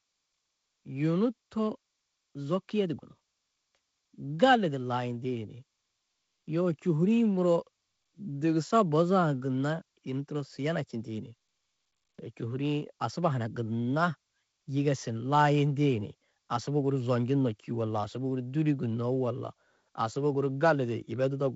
yunu too zo kiyedi gunú gali du layindi ni, yoo čôhuri-ĩ muro dugusa bozã gunna yunu turo šiyana čindi ni čôhuri-ĩ asuba hunã gunna yigesu ni layindi ni asubu guru zonjuno čî walla asubu guru dûli gunnó walla asubu guru gali di yibedudo